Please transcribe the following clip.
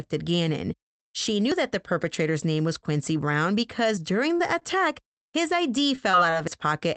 abducted Gannon. She knew that the perpetrator's name was Quincy Brown because during the attack, his ID fell out of his pocket